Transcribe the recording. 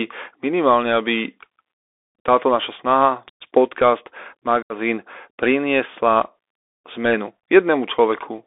minimálne, aby táto naša snaha podcast, magazín priniesla zmenu jednému človeku,